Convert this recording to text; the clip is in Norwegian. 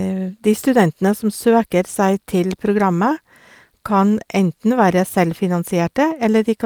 De studentene som søker seg til programmet, kan enten være selvfinansierte, eller de